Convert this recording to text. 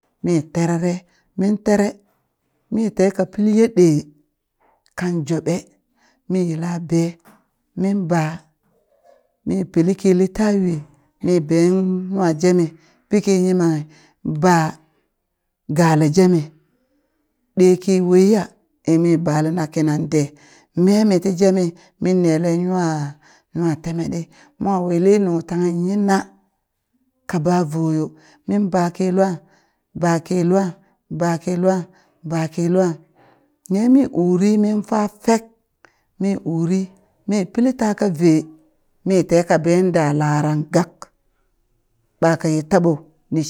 Mi terere min tere mi teka pili ye ɗe kan joɓe mi yila ɓee min ba, mi piliki lita yui mi ben nwa jemi pi kiye yimanghi mba gale jemi ɗee ki waiya mi balena kinan de memi ti jemi min ne nwa temetdi mo wili nung tanghe yina kaba voyo min baki luang baki luang baki luang baki luang ne mi uri min fa fek mi uri mi pili taka vee mi teka be da laran gak ɓaka ye taɓo ni